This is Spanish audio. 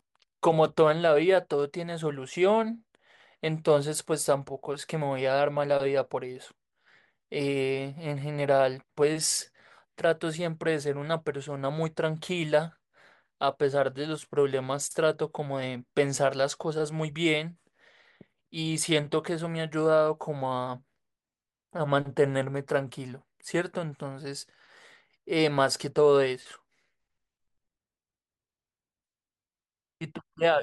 como todo en la vida, todo tiene solución. Entonces pues tampoco es que me voy a dar mala vida por eso. Eh, en general, pues trato siempre de ser una persona muy tranquila, a pesar de los problemas, trato como de pensar las cosas muy bien y siento que eso me ha ayudado como a, a mantenerme tranquilo, ¿cierto? Entonces, eh, más que todo eso. ¿Y tú qué